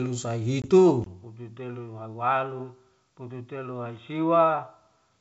sai hitu, putu telu waiwalu, putu telu waisiwa,